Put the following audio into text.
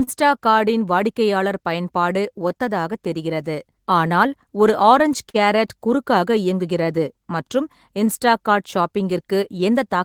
இன்ஸ்டாகார்ட்டின் வாடிக்கையாளர் பயன்பாடு ஒத்ததாகத் தெரிகிறது, ஆனால் ஒரு ஆரஞ்சு கேரட் குறுக்காக இயங்குகிறது மற்றும் இன்ஸ்டாகார்ட் ஷாப்பிங்கிற்கு எந்த